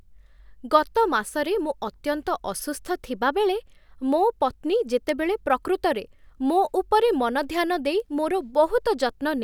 ଗତ ମାସରେ ମୁଁ ଅତ୍ୟନ୍ତ ଅସୁସ୍ଥ ଥିବାବେଳେ ମୋ ପତ୍ନୀ ଯେତେବେଳେ ପ୍ରକୃତରେ ମୋ ଉପରେ ମନଧ୍ୟାନ ଦେଇ ମୋର ବହୁତ ଯତ୍ନ